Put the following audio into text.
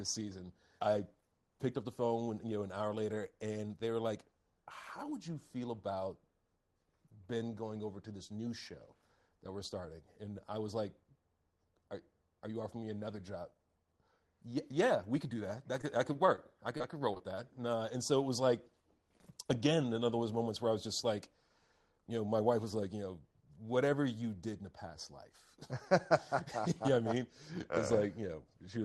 this season. I picked up the phone when, you know an hour later, and they were like, how would you feel about Ben going over to this new show that we're starting. And I was like, are, are you offering me another job? yeah, we could do that. That could, that could work. I could, I could roll with that. And, uh, and so it was like, again, another one those moments where I was just like, you know, my wife was like, you know, whatever you did in a past life. you know what I mean? It's uh-huh. like, you know, she